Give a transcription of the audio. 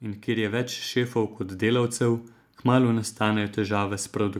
In kjer je več šefov kot delavcev, kmalu nastanejo težave s